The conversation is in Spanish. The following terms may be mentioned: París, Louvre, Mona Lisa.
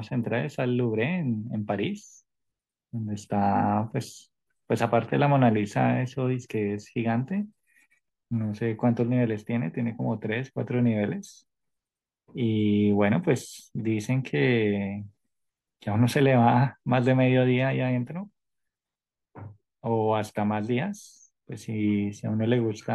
entrar, es al Louvre en, en París, donde está, pues, pues aparte de la Mona Lisa, eso dice que es gigante, no sé cuántos niveles tiene, tiene como tres, cuatro niveles. Y bueno, pues dicen que, que a uno se le va más de mediodía ahí adentro o hasta más días. Pues si, si a uno le gusta